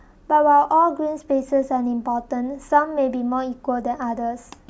but while all green spaces are important some may be more equal than others